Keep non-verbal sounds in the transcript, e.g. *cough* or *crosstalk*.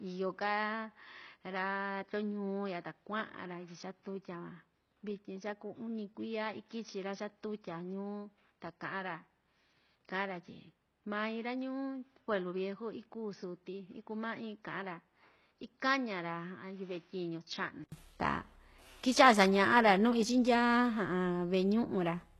iyo‑ka ra‑tyoñuu ya ta kua'an‑ra ityi chatutya van vityin cha‑kuu uñi kuiya ikichi ra‑chatutya ñuu ta ka'an‑ra ka'an‑ra tyi mai ra‑ñuu pueblo viejo ikuu suti ikuu ma'i ka'an‑ra ikaña‑ra yuve'e tyiñu cha'nu *noise* ta kicha'a saña'a‑ra nuu ichindya *hesitation* ve'e ñu'un‑ra